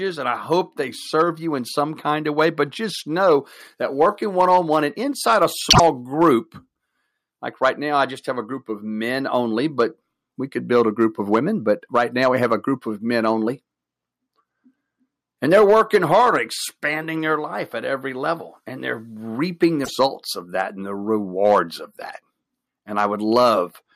and I hope they serve you in some kind of way. But just know that working one on one and inside a small group, like right now, I just have a group of men only, but we could build a group of women. But right now, we have a group of men only. And they're working hard, expanding their life at every level, and they're reaping the results of that and the rewards of that. And I would love